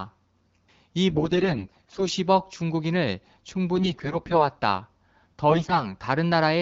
이 모델은 수십억 중국인을 충분히 괴롭혀왔다. 더 이상 다른 나라의